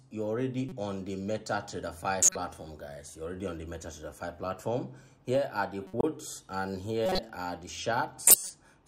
you're already on the metatrader 5 platform guys you're already on the metatrader 5 platform here are the quotes and here are the charts